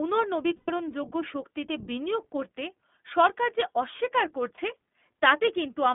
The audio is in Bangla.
পুনর্নবীকরণযোগ্য শক্তিতে বিনিয়োগ করতে সরকার যে অস্বীকার করছে, তাতে কিন্তু